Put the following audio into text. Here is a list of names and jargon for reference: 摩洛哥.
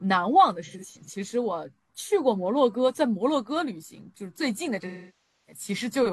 难忘的事情，其实我去过摩洛哥，在摩洛哥旅行，就是最近的这其实就